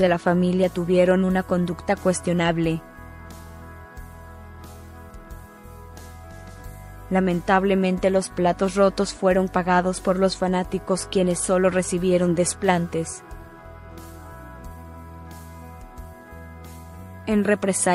de la familia tuvieron una conducta cuestionable. Lamentablemente los platos rotos fueron pagados por los fanáticos quienes solo recibieron desplantes. En represalia,